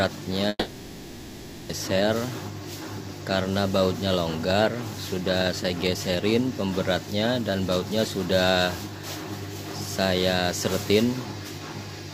pemberatnya geser karena bautnya longgar sudah saya geserin pemberatnya dan bautnya sudah saya seretin